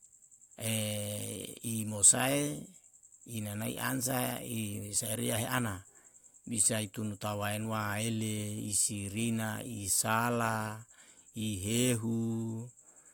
imusae inanae ansa seiria ana bisa ituntawainale tawanwainale isirina, isala hihelu,